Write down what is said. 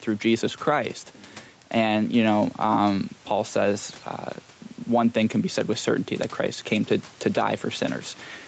through Jesus Christ, and you know, um, Paul says. Uh, one thing can be said with certainty that Christ came to, to die for sinners.